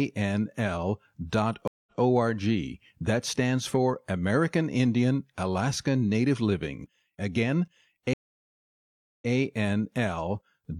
That stands for American Indian Alaska Native Living. Again, aianl.org.